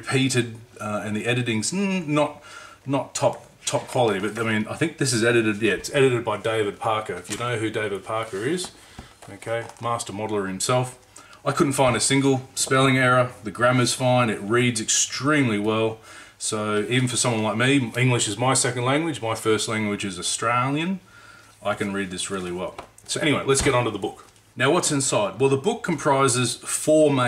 repeated, uh, and the editing's not not top top quality. But I mean, I think this is edited. Yeah, it's edited by David Parker. If you know who David Parker is, okay, master modeler himself. I couldn't find a single spelling error. The grammar's fine. It reads extremely well. So even for someone like me, English is my second language. My first language is Australian. I can read this really well. So anyway, let's get on to the book. Now what's inside? Well, the book comprises four